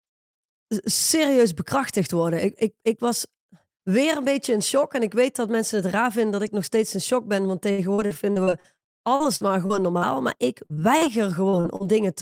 serieus bekrachtigd worden. Ik, ik, ik was weer een beetje in shock. En ik weet dat mensen het raar vinden dat ik nog steeds in shock ben. Want tegenwoordig vinden we alles maar gewoon normaal. Maar ik weiger gewoon om dingen te